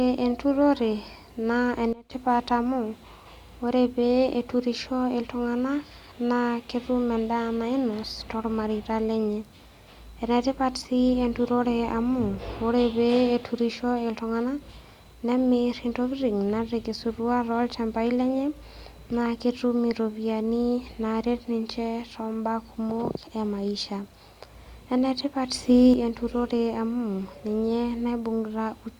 enturore naa ene tipat amu ore pee eturisho iltung'anak naa ketum endaa nainos tormareita lenye. Ene tipat sii enturore amu ore pee eturisho iltung'anak nemir intokitin naatekesutua too ilchambai lenye, naake etum iropiani naaret ninche too mbaa kumok e maisha. Ene tipat sii enturore amu ninye naibung'ita